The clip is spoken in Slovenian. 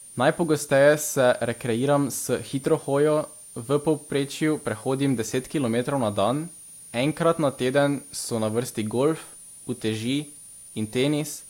Najpogosteje se rekreiram s hitro hojo, v povprečju prehodim deset kilometrov na dan, enkrat na teden so na vrsti golf, uteži in tenis,